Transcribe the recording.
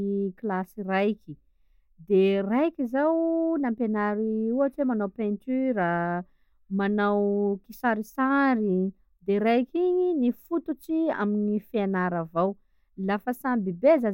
kilasy raiky, de raiky zô nampianary ohatsy hoe manao peinture a, manao kisarisary, de raiky io mifototsy aminy fianara avao, lafa samby be zaza